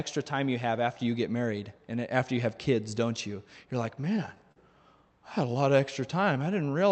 extra time you have after you get married and after you have kids, don't you? You're like, "Man, I had a lot of extra time. I didn't